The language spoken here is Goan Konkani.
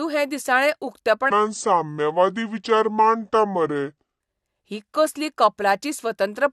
हें दिसाळें उक्तेपणान साम्यवादी विचार मांडटा मरे, ही कसली कपलाची स्वतंत्र